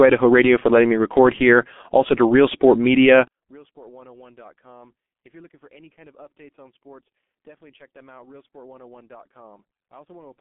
Idaho Radio for letting me record here, also to Real Sport Media, realsport101.com if you're looking for any kind of updates on sports, definitely check them out, realsport101.com. I also want to